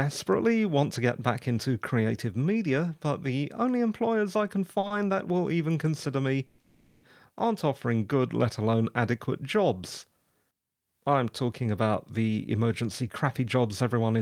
desperately want to get back into creative media, but the only employers I can find that will even consider me aren't offering good, let alone adequate jobs. I'm talking about the emergency crappy jobs everyone